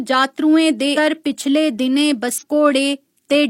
तीर्थजात्तरूएं दे पिछले दिनें घोड़े ते